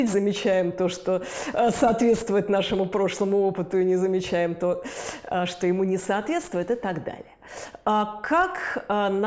замечаем то, что э, соответствует нашему прошлому опыту, и не замечаем то, э, что ему не соответствует, и так далее. А как нам